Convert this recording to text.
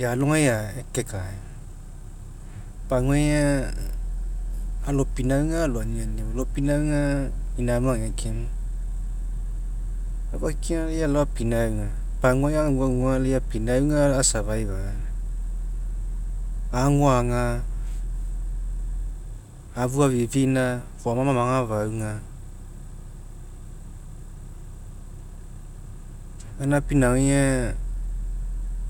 ealogai kekae paguai aga alopinauga aloaniani afolopinauga aga inaemu agekimu. Aufakina lai alao apinauga, pagua aguaguga lai apinauga a'survive agu. Ago a'aga, afu afifina foama maga afauga, gaina pinaugai aga